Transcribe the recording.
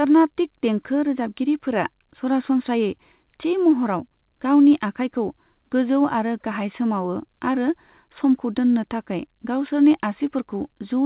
कार्नाटिक देंखो रोजाबगिरिफोरा सरासनस्रायै थि महरआव गावनि आखाइखौ गोजौ आरो गाहाय सोमावो आरो समखौ दोननो थाखाय गावसोरनि आसिफोरखौ